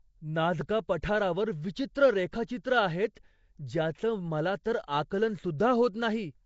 Nazca पठारावर विचित्र रेखाचित्रं आहेत ज्याचं मला तर आकलन सुद्धा होत नाही!